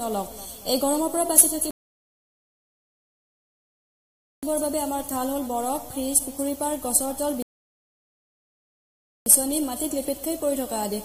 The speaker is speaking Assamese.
লওক এই গৰমৰ পৰা বাচি থাকিবৰ বাবে আমাৰ ঠাল হ'ল বৰফ ফ্ৰিজ পুখুৰী পাৰ গছৰ তল বিচনী মাটিত লেপেট খাই পৰি থকা আদি